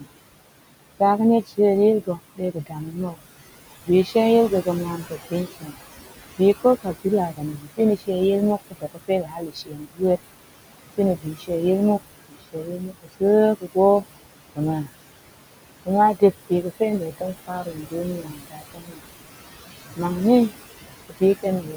tsa ga̱niet shieyil ga̱ ɗe ga̱dam yi mou, bishieyil ga̱ muan ƙa̱a̱t ntiem, bi ƙo kabila ga̱nang ga̱pa̱ shieyil muop ga̱dok ga̱fe ga̱ halishe ni ga̱ɓuet, pa̱ni bishieyil muk, bishieyil muk ga̱sa̱e ga̱gwo ga̱ muan, kuma dip bi ga̱fe nɗe tong feru nduniya ndatengnaan, mang ni ga̱bi ƙen weel